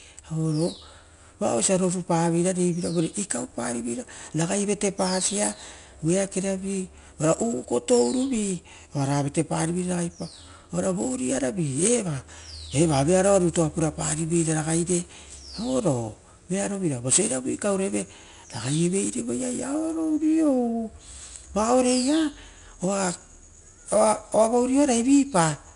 vaousia rorupave ra reivira osia i kauparivera ragaire agai vate pasia eakeravi varo ukutu uavi, oura vatepaviveira ragaipa ova voria ravi, eva veavoanitu oa pura pari veira ragai re auoro, vosi a iravu ikaureve raragai eveireve oisi auoro urou uava urora upa